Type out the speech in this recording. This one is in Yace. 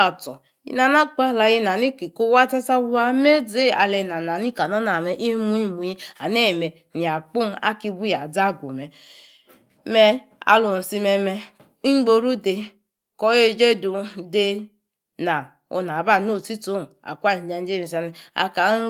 inzastur, yinani inzastur, yinani ikiko watsa wa. Meizi, akpala, meizi eyi imiu mui; ya kpung aki hiu azagu. Me alusmeme, ingboru de, kor wei eje dun onu na be notsi tsi own akwa ninjaje me. Aka